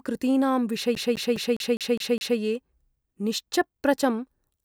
कृतीनां विषये निश्चप्रचम्